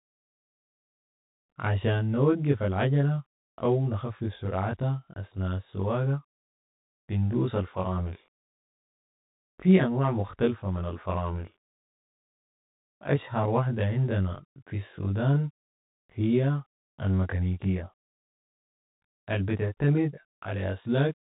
عشان نوقف العجلة أو نخفف سرعتها اسناء السواقة بندوس الفرامل ، في انواع مختلفة من الفرامل اشهر وحدة عندنا في السودان هي المكنيكية البتعتمد علي أسلاك